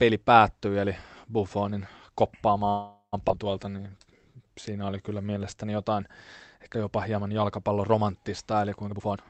peli päättyy, eli Buffonin koppaamaan palloon tuolta, niin siinä oli kyllä mielestäni jotain ehkä jopa hieman jalkapallon romanttista, eli kuinka Buffon